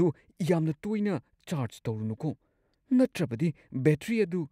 ꯌꯥꯝꯅ ꯇꯣꯏꯅ ꯆꯥꯔꯖ ꯇꯧꯔꯨꯅꯨꯀꯣ ꯅꯠꯇ꯭ꯔꯕꯗꯤ ꯕꯦꯇ꯭ꯔꯤ ꯑꯗꯨ